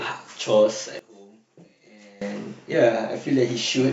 chores at home and ya I feel that he should